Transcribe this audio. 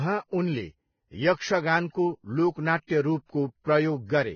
यहाँ उनले यक्षगानको लोकनाट्य रूपको प्रयोग गरे।